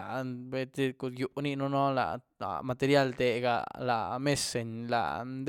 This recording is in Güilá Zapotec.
loóh tïé yúh, láh matérial tega, la mez bzeny, láh ndé